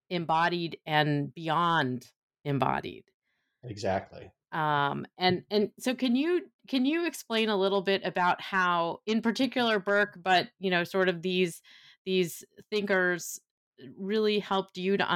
embodied and beyond embodied. Exactly. Um, and and so can you can you explain a little bit about how, in particular, Burke, but you know, sort of these these thinkers really helped you to